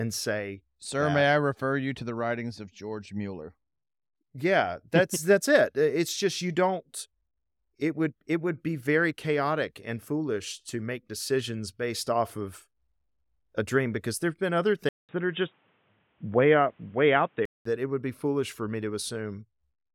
and say, Sir, that. may I refer you to the writings of George Mueller? Yeah, that's that's it. It's just you don't it would it would be very chaotic and foolish to make decisions based off of a dream because there've been other things that are just way out way out there that it would be foolish for me to assume.